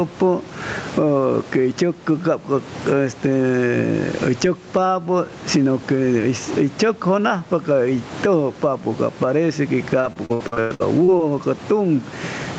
ʉ quey tzʉcʉ cap ca este hʉy chʉcpapʉ shinʉ que hʉy tzʉcjʉnajpa cay hʉy tʉjʉpapʉ parece que capʉ cʉtʉya wʉjʉ ca tuŋ